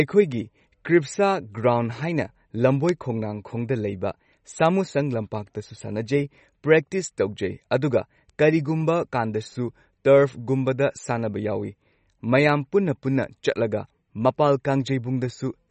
ꯑꯩꯈꯣꯏꯒꯤ ꯀ꯭ꯔꯤꯞꯁꯥ ꯒ꯭ꯔꯥꯎꯟ ꯍꯥꯏꯅ ꯂꯝꯕꯣꯏꯈꯣꯡꯅꯥꯡꯈꯣꯡꯗ ꯂꯩꯕ ꯁꯥꯃꯨꯁꯪ ꯂꯝꯄꯥꯛꯇꯁꯨ ꯁꯥꯟꯅꯖꯩ ꯄ꯭ꯔꯦꯛꯇꯤꯁ ꯇꯧꯖꯩ ꯑꯗꯨꯒ ꯀꯔꯤꯒꯨꯝꯕꯀꯥꯟꯗꯁꯨ ꯇꯔꯐꯒꯨꯝꯕꯗ ꯁꯥꯟꯅꯕ ꯌꯥꯎꯏ꯫ ꯃꯌꯥꯝ ꯄꯨꯟꯅ ꯄꯨꯟꯅ ꯆꯠꯂꯒ ꯃꯄꯥꯜ ꯀꯥꯡꯖꯩꯕꯨꯡꯗꯁꯨ